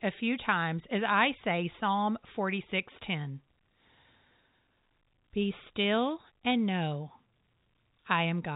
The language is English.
a few times as I say Psalm 46:10. Be still and know I am